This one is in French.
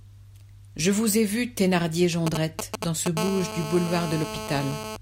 Je vous ai vu, Thénardier Jondrette, dans ce bouge du boulevard de l’Hôpital.